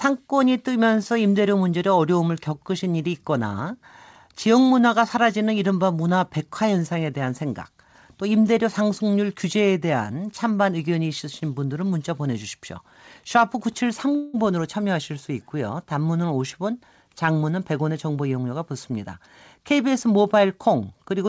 상권이 뜨면서 임대료 문제로 어려움을 겪으신 일이 있거나 지역 문화가 사라지는 이른바 문화 백화 현상에 대한 생각, 또 임대료 상승률 규제에 대한 찬반 의견이 있으신 분들은 문자 보내주십시오. 샤프 9730번으로 참여하실 수 있고요. 단문은 50원, 장문은 100원의 정보 이용료가 붙습니다. KBS 모바일 콩 그리고